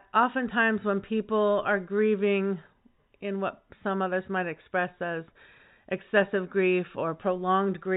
oftentimes when people are grieving in what some others might express as excessive grief or prolonged